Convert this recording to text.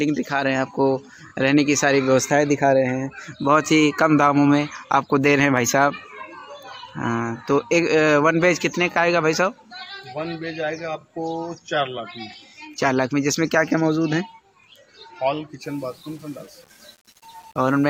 building दिखा रहे हैं आपको रहने की सारी व्यवस्थाएं दिखा रहे हैं बहुत ही कम दामों में आपको दे रहे हैं भाई साहब हाँ तो एक वन बेज कितने का आएगा भाई साहब वन बे जाएगा आपको चार लाख में चार लाख में जिसमें क्या क्या मौजूद है हॉल किचन बाथरूम संडास और उनमें